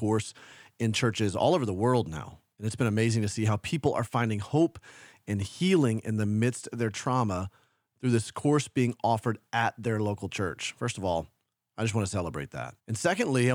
course in churches all over the world now. And it's been amazing to see how people are finding hope and healing in the midst of their trauma through this course being offered at their local church. First of all, I just want to celebrate that. And secondly, I